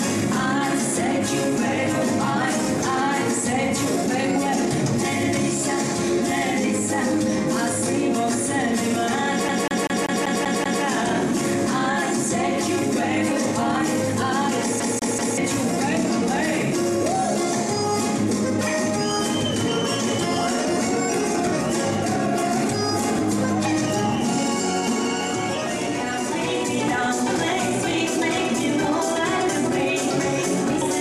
I said you better.